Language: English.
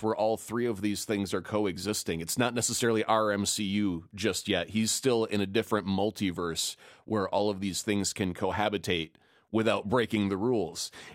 where all three of these things are coexisting. It's not necessarily our MCU just yet. He's still in a different multiverse where all of these things can cohabitate without breaking the rules.